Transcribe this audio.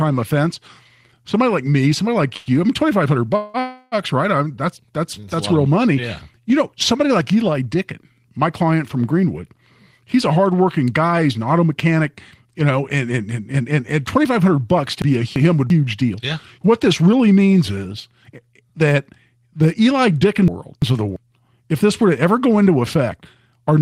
time offense. Somebody like me, somebody like you. I mean, twenty five hundred bucks, right? I am that's that's that's, that's real money. Yeah. You know, somebody like Eli Dicken my client from Greenwood. He's a hardworking guy. He's an auto mechanic you know, and and and and, and twenty five hundred bucks to him would be a huge deal. Yeah. What this really means is that the Eli Dickens of the world, if this were to ever go into effect, are